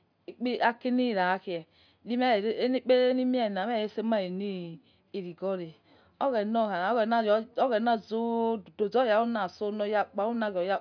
aki limkhe ikpere limie na niesese emara li lagwo re oghena odu dudu zoya lnner somi loya kpo aikha inna yogio oya